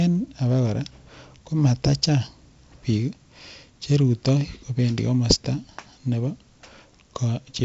en age kora ko matachang' biik cherutoi kobendi komosta nebo